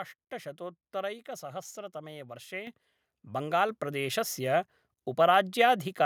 चतुःपञ्चाशदुत्तराष्टशतोत्तरैकसहस्रतमे वर्षे बङ्गाल्प्रदेशस्य उपराज्याधिकारी